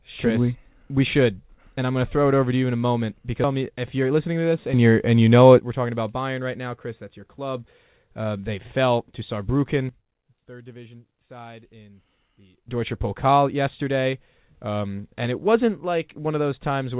should We? we should, and I'm going to throw it over to you in a moment because me if you're listening to this and you're and you know it, we're talking about Bayern right now, Chris. That's your club. Uh, they fell to Saarbrücken, third division side in the Deutsche Pokal yesterday. Um, and it wasn't like one of those times